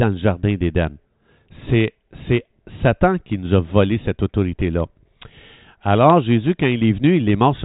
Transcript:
dans le Jardin d'Éden. C'est, Satan qui nous a volé cette autorité-là. Alors Jésus, quand il est venu, il est mort sur